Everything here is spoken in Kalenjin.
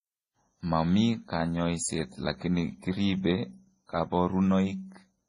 Momi kanyoiseet lakini kiribee kaborunoik